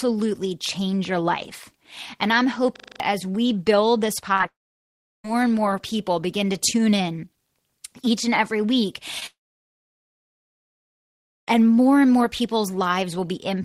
absolutely change your life. And I'm hoping that as we build this podcast more and more people begin to tune in, each and every week and more and more people's lives will be